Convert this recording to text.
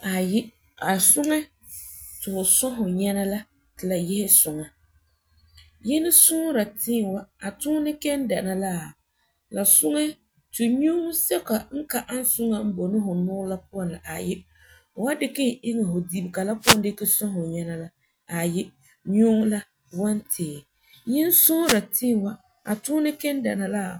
ayi,a suŋɛ ti fu suɔ fu nyɛna la ti la yese suŋa, nyɛnsuura tiim wa a tuunɛ kelum dɛna la, la suŋɛ ti nyuuŋo sɛka n ka ani suŋa n boi ni fu nuurɛ la puan la ayi, fu wan dikɛ e iŋɛ fu dibega puan la dikɛ suɔ fu nyɛna la ayi, nyuuŋo la wan tee. Nyɛnsuura tiim wa a tuunɛ kelum dɛna la